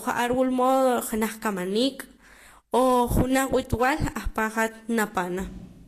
ja'ar wulmodo jenaj kamanik o junaj witb'al ahpa' hat napana